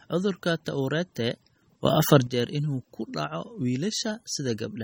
Cudurka Tourette waa afar jeer in uu ku dhaco wiilasha sida gabdhaha.